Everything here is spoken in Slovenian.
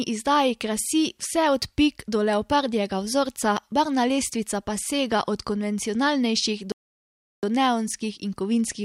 izdaji krasi vse od pik do leopardjega vzorca, barvna lestvica pa sega od konvencionalnejših do neonskih in kovinskih